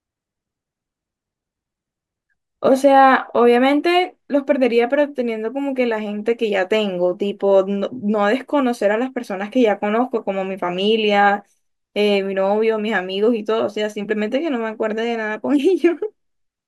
o sea, obviamente los perdería, pero teniendo como que la gente que ya tengo, tipo, no, no desconocer a las personas que ya conozco, como mi familia, eh, mi novio, mis amigos y todo, o sea, simplemente que no me acuerde de nada con ellos.